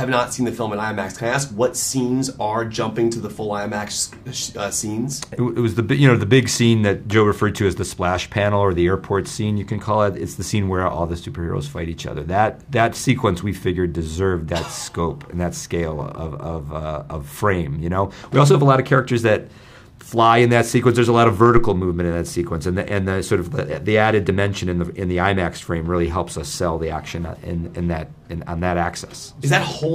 have not seen the film in imax can i ask what scenes are jumping to the full imax uh, uh scenes it, it was the you know the big scene that joe referred to as the splash panel or the airport scene you can call it it's the scene where all the superheroes fight each other that that sequence we figured deserved that scope and that scale of of, uh, of frame. You know, we also have a lot of characters that fly in that sequence. There's a lot of vertical movement in that sequence, and the, and the sort of the, the added dimension in the in the IMAX frame really helps us sell the action in, in that in, on that axis. Is that whole